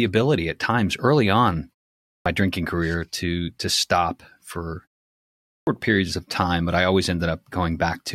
ability at times early on my drinking career to to stop for short periods of time, but I always ended up going back to